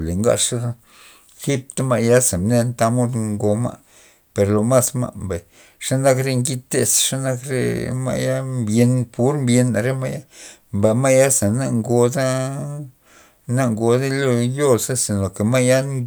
ngaxa za zipta ma'ya ze nen tamod ngo ma' per lo mas ma' xenak re ngid tez xenak re ma'ya mbyen pur mbina re ma'ya mbay ma'ya za na ngoda na ngoda lo yoza lo ke ma' ya